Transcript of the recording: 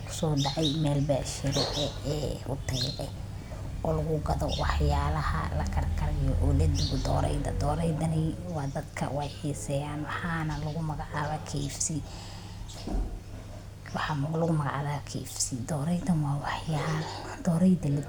kuso dacay meel becsharo ah oo waxyalaha la karkariyo lagu gado sidha dooreyda. Meesha doorada lagu gado waa suuq, maqaaxi, ama goob cunto karis oo si gaar ah u iibisa hilibka doorada, dooro la shiilay, la dubay ama xitaa la